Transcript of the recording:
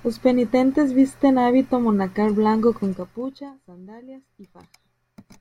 Los penitentes visten hábito monacal blanco con capucha, sandalias y faja.